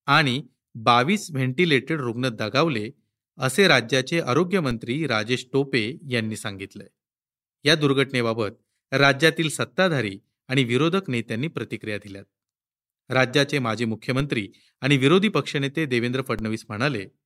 आणि बावीस व्हेंटिलेटेड रुग्ण दगावले असे राज्याचे आरोग्यमंत्री राजेश टोपे यांनी सांगितलंय या दुर्घटनेबाबत राज्यातील सत्ताधारी आणि विरोधक नेत्यांनी प्रतिक्रिया दिल्यात राज्याचे माजी मुख्यमंत्री आणि विरोधी पक्षनेते देवेंद्र फडणवीस म्हणाले